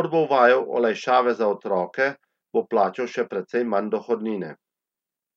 bo uveljavljal olajšave za otroke, bo plačal še precej manj dohodnine.